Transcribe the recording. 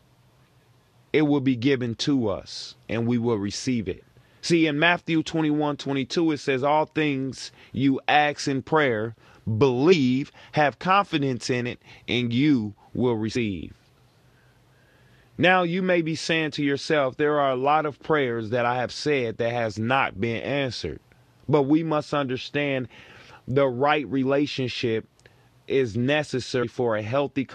it will be given to us and we will receive it. See, in Matthew 21 22, it says, All things you ask in prayer, believe, have confidence in it, and you will receive. Now you may be saying to yourself, there are a lot of prayers that I have said that has not been answered. But we must understand the right relationship is necessary for a healthy